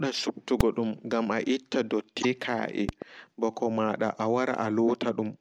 suptugo dum gam a itta dotti ka'e ɓako ɓada awara alota dum